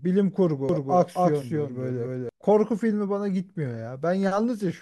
bilim kurgu, aksiyondur böyle. Korku filmi bana gitmiyor ya. Ben yalnız yaşıyorum